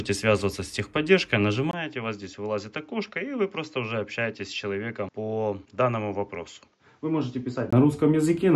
связываться с техподдержкой, нажимаете, у вас здесь вылазит окошко, и вы просто уже общаетесь с человеком по данному вопросу. Вы можете писать на русском языке,